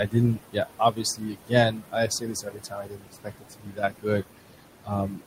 didn't, yeah, obviously, again, I say this every time, I didn't expect it to be that good. Um,